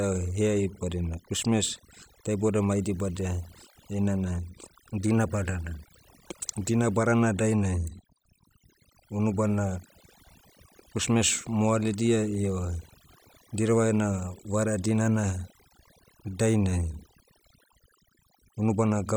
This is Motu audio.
heai badina christmas, ta iboudai mai dibada, heina na, dina badana. Dina badana dainai, unubana, christmas moaledia ieva, dirava ena vara dinana, dainai, unubana